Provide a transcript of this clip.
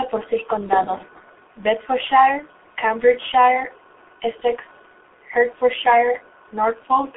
por seis condados: Bedfordshire, Cambridgeshire, Essex, Hertfordshire, Norfolk